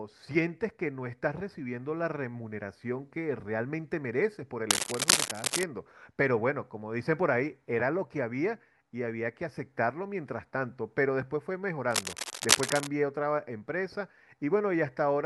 sientes que no estás recibiendo la remuneración que realmente mereces por el esfuerzo que estás haciendo. Pero bueno, como dicen por ahí, era lo que había y había que aceptarlo mientras tanto, pero después fue mejorando. Después cambié a otra empresa y bueno, y hasta ahora